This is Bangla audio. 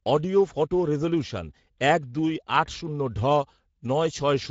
অডিও ফটো রেজোলিউশন এক দুই আট শূন্য ঢ নয় ছয়